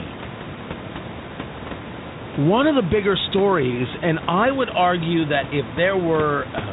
one of the bigger stories, and I would argue that if there were